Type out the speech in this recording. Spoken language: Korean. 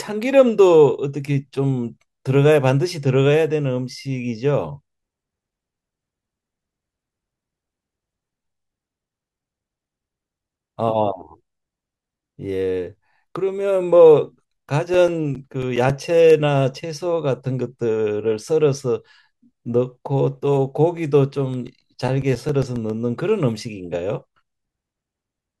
참기름도 어떻게 좀 들어가야 반드시 들어가야 되는 음식이죠? 아, 예. 그러면 뭐 가전 그 야채나 채소 같은 것들을 썰어서 넣고 또 고기도 좀 잘게 썰어서 넣는 그런 음식인가요?